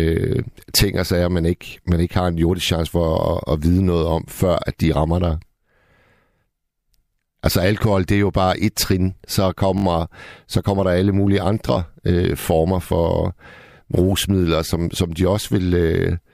øh, ting og sager, man ikke, man ikke har en jordisk chance for at, at vide noget om, før at de rammer dig. Altså alkohol, det er jo bare et trin. Så kommer, så kommer der alle mulige andre øh, former for rusmidler, som, som de også vil øh,